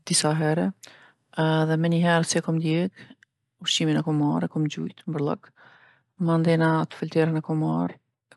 disa herë edhe meniherë si e kom djegë ushqimin e kom marr e kom gjujtë n'bërllog. Mandena atë fëlterën e kom marr e